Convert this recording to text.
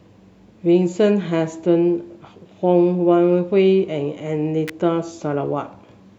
Vincent Hoisington Ho Wan Hui and Anita Sarawak